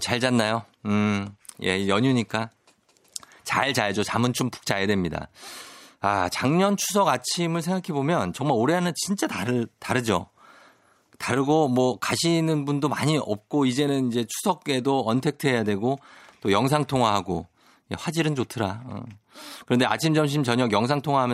잘 잤나요? 음예 연휴니까 잘 자야죠. 잠은 좀 푹 자야 됩니다. 아 작년 추석 아침을 생각해 보면 정말 올해는 진짜 다르 다르죠. 다르고 뭐 가시는 분도 많이 없고 이제는 이제 추석에도 언택트 해야 되고 또 영상 통화하고 화질은 좋더라. 어. 그런데 아침 점심 저녁 영상 통화하면서